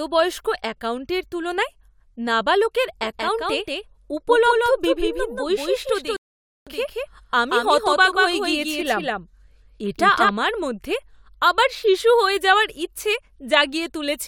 প্রাপ্তবয়স্ক অ্যাকাউন্টের তুলনায় নাবালকের অ্যাকাউন্টে উপলব্ধ বিভিন্ন বৈশিষ্ট্য দেখে আমি হতবাক হয়ে গিয়েছিলাম। এটা আমার মধ্যে আবার শিশু হয়ে যাওয়ার ইচ্ছে জাগিয়ে তুলেছিল।